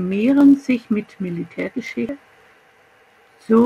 animieren, sich mit Militärgeschichte zu